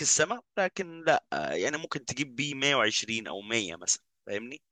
السما لكن لا آه، يعني ممكن تجيب بيه 120 او 100 مثلا فاهمني